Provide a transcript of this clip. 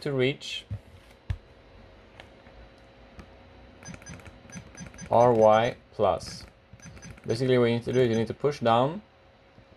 to reach RY plus. Basically what you need to do is you need to push down